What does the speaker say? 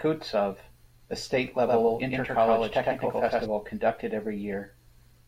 Techutsav - a State level inter college technical festival conducted every year.